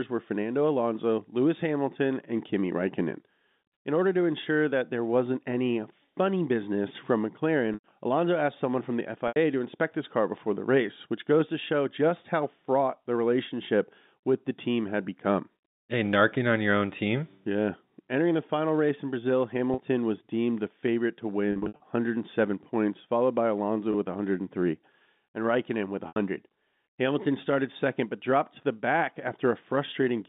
were Fernando Alonso, Lewis Hamilton, and Kimi Raikkonen. In order to ensure that there wasn't any funny business from McLaren, Alonso asked someone from the FIA to inspect his car before the race, which goes to show just how fraught the relationship with the team had become. Hey, narking on your own team? Yeah. Entering the final race in Brazil, Hamilton was deemed the favorite to win with 107 points, followed by Alonso with 103 and Raikkonen with 100. Hamilton started second but dropped to the back after a frustrating